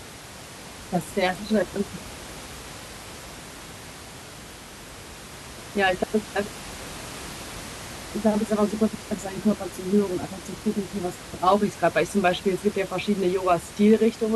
Das ist der erste Schritt. Ja, ich glaube, das ist einfach Ich glaube, es ist einfach super wichtig, auf seinen Körper zu hören, einfach zu gucken, okay, was brauche ich gerade? Weil ich zum Beispiel, es gibt ja verschiedene Yoga-Stilrichtungen